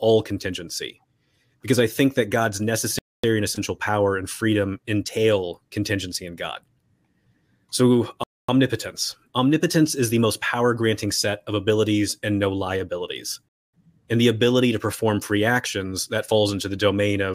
all contingency because I think that God's necessary and essential power and freedom entail contingency in God. So, omnipotence. Omnipotence is the most power granting set of abilities and no liabilities and the ability to perform free actions that falls into the domain of